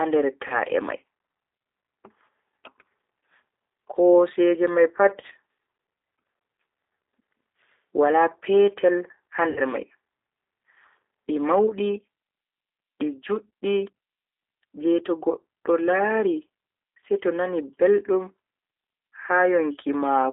nder ka'e mai. koseje mai pat wala petel ha nder mai, di maudi di juddi je to goddo lari seto nani beldum ha yonki